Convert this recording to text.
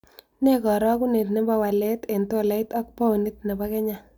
Ne karogunet ne po walet eng' tolait ak paunit ne po kenya